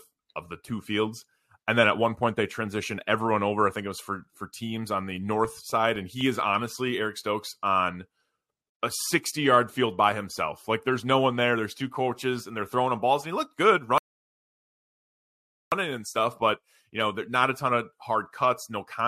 of the two fields and then at one point they transition everyone over. I think it was for for teams on the north side, and he is honestly Eric Stokes on a 60 yard field by himself. Like there's no one there. There's two coaches and they're throwing him balls and he looked good running and stuff, but you know, not a ton of hard cuts, no